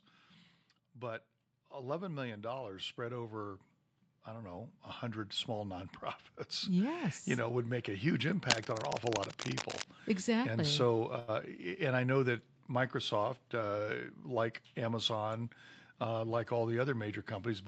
but eleven million dollars spread over I don't know, 100 small nonprofits. Yes. You know, would make a huge impact on an awful lot of people. Exactly. And so, uh, and I know that Microsoft, uh, like Amazon, uh, like all the other major companies,